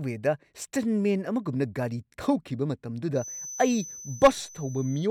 ꯍꯥꯏꯋꯦꯗ stuntmen ꯑꯃꯒꯨꯝꯅ ꯒꯥꯔꯤ ꯊꯧꯈꯤꯕ ꯃꯇꯝꯗꯨꯗ ꯑꯩ ꯕꯁ ꯊꯧꯕ ꯃꯤꯑꯣꯏ